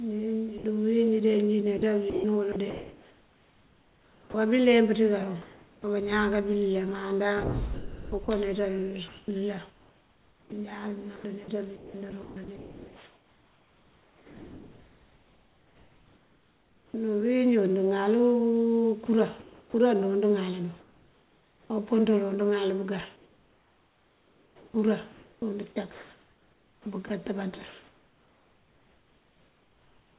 dí uwínjí de njí neţe wín wul de. Buka bí leemp dí karum á bañaan kabí lilan ma ndank uko neţa lilan. Manjá kul wund neţa lilandër wul nek de. Dí uwínjí wund ŋal kuraŋ, kuraŋ dí wul ŋal duŋ awú pënţul awund ŋal bëgá. Kuran cúun dëcak á bëgá tëbanţañ,